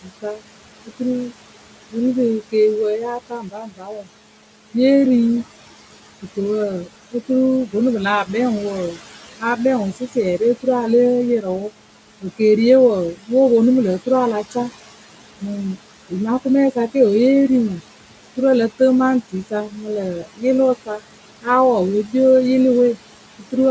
sa wǝ ri rǝ keeriwǝ ya taa ŋpaŋpa wǝ. Ye ri yǝ kɨto wǝǝ oturu vǝnuŋ pǝ lah kpɛŋ wǝ wǝǝ, a kpɛŋ wǝ sɩsiɛrɩ oturu a ya láatɩrɩ wʊ. Ekeeriyǝ wǝǝ, we wǝ ponu mǝ lǝ̈ oturu a la caa mɨŋ emakume sa ke ye ri ŋwǝ oturu ǝ lǝ tɨɨ mamntɩyǝ sa mɨ lâ yɩlɩwǝ sa a wɔɔ wǝ e kpii yɩlɩwe oturu a la